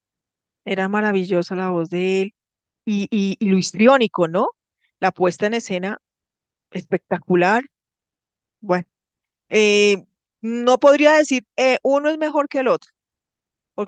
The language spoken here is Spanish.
Era maravillosa la voz de él y, y, y lo histriónico, ¿no? La puesta en escena espectacular. Bueno. Eh, no podría decir eh, uno es mejor que el otro, porque